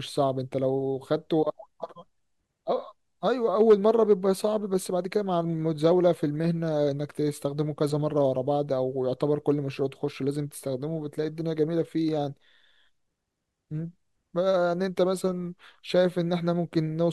صعب انت لو خدته أو- ايوه اول مره بيبقى صعب بس بعد كده مع المتزاوله في المهنه انك تستخدمه كذا مره ورا بعض او يعتبر كل مشروع تخش لازم تستخدمه بتلاقي الدنيا جميله فيه يعني م. بقى يعني انت مثلا شايف ان احنا ممكن